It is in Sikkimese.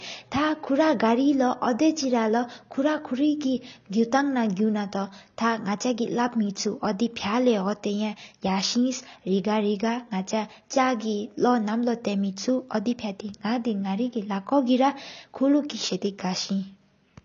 ས་བྲཏའི་ཡང་རིགས་ས་བར་ཐཱ་ཁྱུ་ར་ཀར་བར་ལོ་དེ་ར་ཡ། ཁྱུ་ར་ཀུ་རི་གི་གུ་ཐང་ན་གུ་ནི་ཏོ། ཐ་ཧ་སྔགས་ཅག་གི་ལབ་མེ་ཆུ་ལོ་དེ་ཕ་ཡ་ལས་ཧོ་ཏ་ཡ། ཡ་སེ་རེ་ག་རེ་ཆགས་གི་ལོ་ནམ་ལོ་ཏ་མེ་ཆུ། ཨོ་དེ་པ་ཏེ་གི་སྔགས་ཏེ་སྔགས་རི་གི་ལག་ཏོ་གི་ར་ན། ཁུལ་བས་ཀེ་ས་ཏེ་ག་ས་ཨེས།